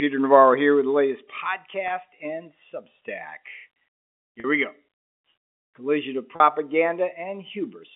Peter Navarro here with the latest podcast and Substack. Here we go. Collision of propaganda and hubris